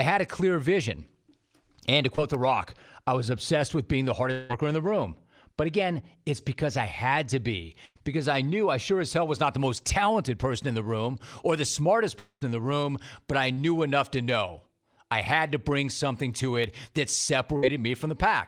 had a clear vision. And to quote The Rock, I was obsessed with being the hardest worker in the room. But again, it's because I had to be, because I knew I sure as hell was not the most talented person in the room or the smartest in the room, but I knew enough to know. I had to bring something to it that separated me from the pack.